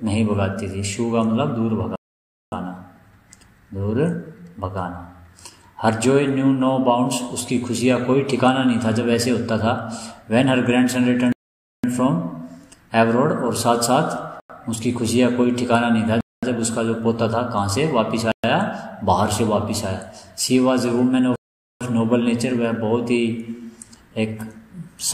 नहीं भगाती थी शू का मतलब दूर भगाना दूर भगाना हर जोय न्यू नो बाउंड्स उसकी खुशियाँ कोई ठिकाना नहीं था जब ऐसे होता था when her grandson return from abroad और साथ साथ उसकी खुशियाँ कोई ठिकाना नहीं था जब उसका जो पोता था कहाँ से वापस आया बाहर से वापस आया she was a woman of noble nature वह बहुत ही एक